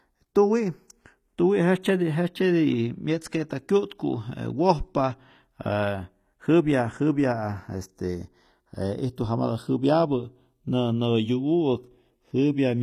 tuwi' jejtzyeti jejtzyeti mye'tzke'ta kyu'tku', je wojpa, jä jäpya jäpya este je ijtu jamata'p jäpyapä nä nä yu'u'äk, jäpya